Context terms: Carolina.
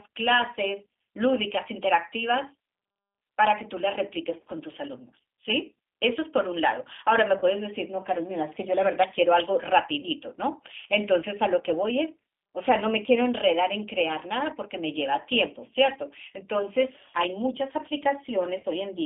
clases lúdicas, interactivas para que tú las repliques con tus alumnos, ¿sí? Eso es por un lado. Ahora me puedes decir, no, Carolina, es que yo la verdad quiero algo rapidito, ¿no? Entonces a lo que voy es, o sea, no me quiero enredar en crear nada porque me lleva tiempo, ¿cierto? Entonces hay muchas aplicaciones hoy en